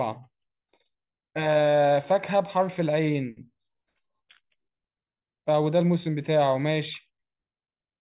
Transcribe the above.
طبعا آه، فاكهة بحرف العين آه، وده الموسم بتاعه ماشي